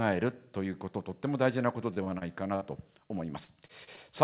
えるということとっても大事なことではないかなと思います。